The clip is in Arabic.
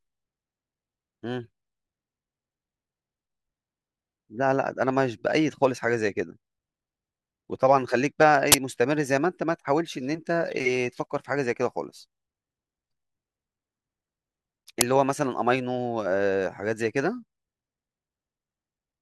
مم. لا لا انا مش بايد خالص حاجه زي كده وطبعا خليك بقى ايه مستمر زي ما انت ما تحاولش ان انت إيه تفكر في حاجه زي كده خالص اللي هو مثلا امينو آه حاجات زي كده